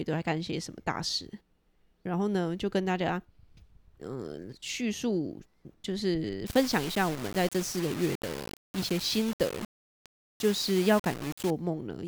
底都在干些什么大事，然后呢，就跟大家嗯叙述，就是分享一下我们在这四个月的一些心得，就是要敢于做梦呢，